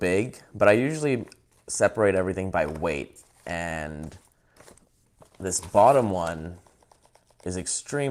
big, but I usually separate everything by weight. And this bottom one is extremely